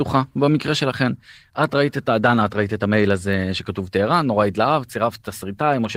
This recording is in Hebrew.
פתוחה, במקרה שלכן. את ראית את הדנה, את ראית את המייל הזה שכתוב טהרן, נורא התלהב, צירפת תסריטאי, משה